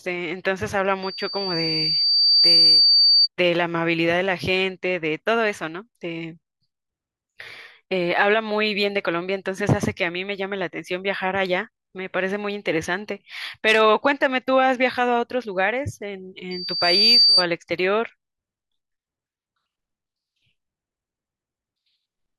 entonces habla mucho como de, de, de la amabilidad de la gente, de todo eso, ¿no? De- eh, habla muy bien de Colombia, entonces hace que a mí me llame la atención viajar allá. Me parece muy interesante. Pero cuéntame, ¿tú has viajado a otros lugares en, en tu país o al exterior?